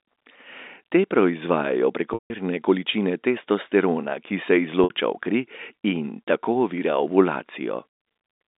Te proizvajajo prekomerne količine testosterona, ki se izloča v kri in tako ovira ovulacijo.